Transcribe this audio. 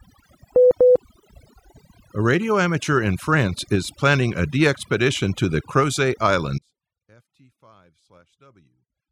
A radio amateur in France is planning a DXpedition to the Crozet Islands,